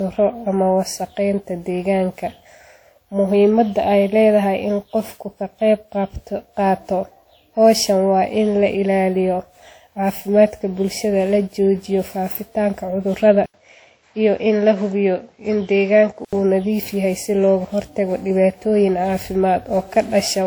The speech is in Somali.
cudhuro ama wasaqeynta deeganka muhimada ay ledhahay in qofka kaqeyb qato howshan wa in lailaliyo caafimaadka bulshadha lajojiyo fafitanka cudhuradha iyo in lahubiyo in deeganka u nadhif yahay si loga hortaga dibatoyin caafimaad oo kadasha